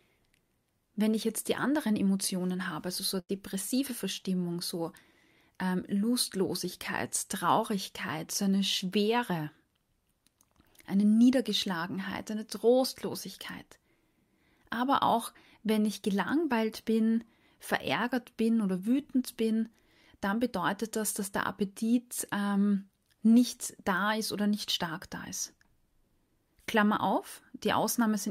Wenn ich jetzt die anderen Emotionen habe, also so depressive Verstimmung, so ähm, Lustlosigkeit, Traurigkeit, so eine Schwere, eine Niedergeschlagenheit, eine Trostlosigkeit. Aber auch wenn ich gelangweilt bin, verärgert bin oder wütend bin, dann bedeutet das, dass der Appetit ähm, nicht da ist oder nicht stark da ist. Klammer auf, die Ausnahme sind